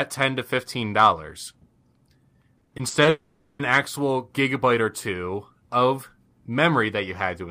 10 to 15 dollars, instead an actual gigabyte or two of memory that you had to